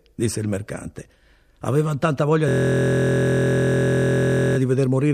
disse il mercante. Avevano tanta voglia di veder morire